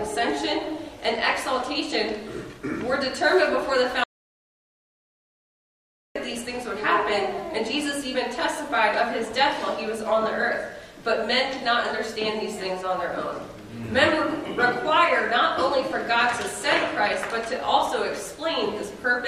ascension, and exaltation were determined before the foundation that these things would happen, and Jesus even testified of his death while he was on the earth. But men did not understand these things on their own. Men were required not only for God to send Christ, but to also explain his purpose,